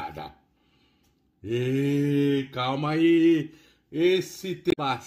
E calma aí, esse tema